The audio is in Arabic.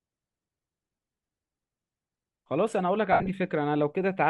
خلاص انا اقول لك عندي فكره انا لو كده